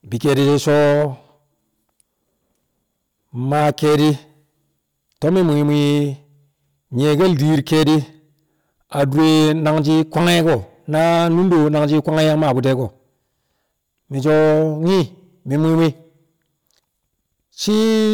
bi ke̱e̱di̱ so̱ maa ke̱e̱di̱ to̱b mi̱ mwi̱i̱ mwi̱i̱ nyi̱ye̱ke̱l dir ke̱e̱di̱ adure nangji̱ kwange̱ ko̱ na nunde wu̱ nangji̱ kwange̱ yang maa bu̱ti̱ ẹ? Ko̱ mi̱ so̱ ihn mi̱ mwịi̱ mwi̱i̱ shi̱